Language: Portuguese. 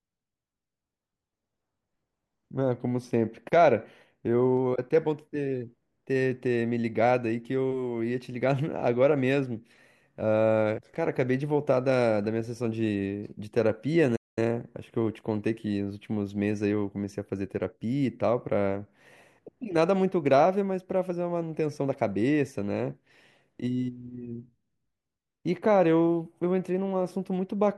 Ah, como sempre. Cara, eu é até bom tu ter, ter, ter me ligado aí que eu ia te ligar agora mesmo. Ah, cara, acabei de voltar da, da minha sessão de, de terapia, né? Acho que eu te contei que nos últimos meses aí eu comecei a fazer terapia e tal, pra... Nada muito grave, mas pra fazer uma manutenção da cabeça, né? E E, cara, eu, eu entrei num assunto muito